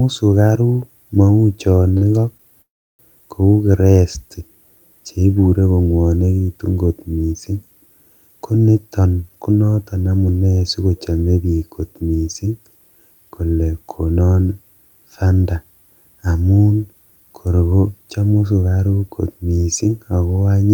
sugaruk mau chon igo kou Krest che ibure kongwonegitu kot mising konoton amune sikochome biik kot mising kole konon Fanta amun kor kochachamu sugaruk kot mising ago anyiny